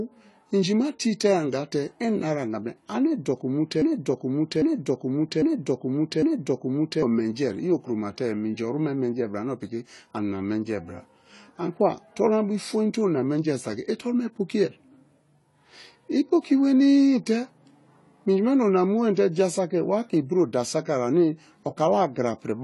inji ma te tein anga te i na-a anga me ane ị do̱ku̱ mu te̱ be o menjie̱ i okromate̱-e minji oru me menjie bra ane opiki ani na menjie bra. Ani kuma toru me bio i fion te ona menji saki i toru me pokie i poki wenii te minji na ori na mu weni te jasaki wa ke ibro da sakieye̱ ane o̱ kala agra piri